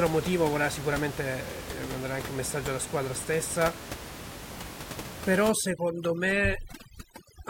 un motivo, vorrà sicuramente eh, mandare anche un messaggio alla squadra stessa. Però secondo me